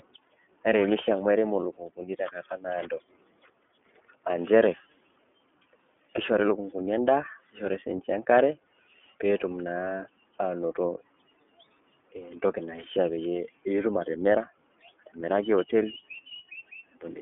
eiremisho amu eirem ilukung'uni tenkata naado a njere kishori ilukung'uni endaa, nishori sinje engare peetum naa anoto entoki naishaa peyie piitum atimira, amiraki oteli neeku neija.